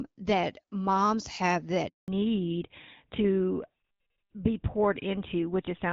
that moms have that need to be poured into which it sounds